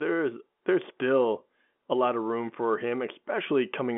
there's there's still a lot of room for him, especially coming